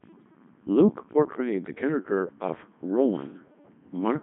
Luke portrayed the character of Rolan, Marc